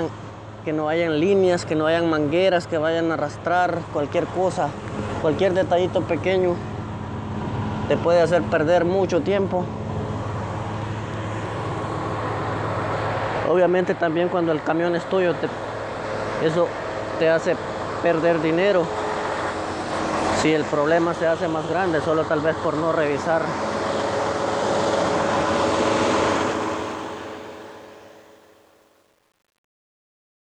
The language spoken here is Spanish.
que no hayan líneas, que no hayan mangueras que vayan a arrastrar cualquier cosa. Cualquier detallito pequeño te puede hacer perder mucho tiempo. Obviamente también cuando el camión es tuyo, eso te hace perder dinero. Si el problema se hace más grande, solo tal vez por no revisar